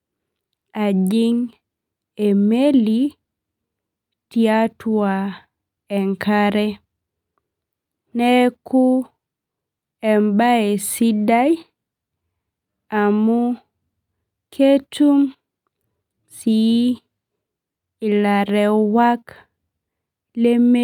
ajing emeli tiatua enkare neaku amu ketum si ilarewak lemeli